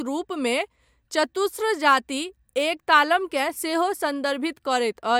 रूपमे चतुस्र जाति एक तालमकेँ सेहो सन्दर्भित करैत